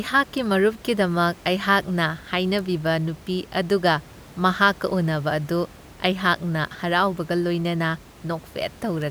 ꯑꯩꯍꯥꯛꯀꯤ ꯃꯔꯨꯞꯀꯤꯗꯃꯛ ꯑꯩꯍꯥꯛꯅ ꯍꯥꯏꯅꯕꯤꯕ ꯅꯨꯄꯤ ꯑꯗꯨꯒ ꯃꯍꯥꯛꯀ ꯎꯟꯅꯕ ꯑꯗꯨ ꯑꯩꯍꯥꯛꯅ ꯍꯔꯥꯎꯕꯒ ꯂꯣꯏꯅꯅ ꯅꯣꯛꯐꯦꯠ ꯇꯧꯔꯒ